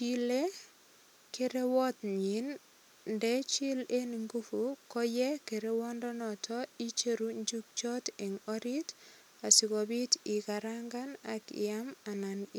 ichile kerewotnyin. Ndechil en nguvu koye kerewondenoto icheru injugchot eng orit asigopit igarangan ak iyam anan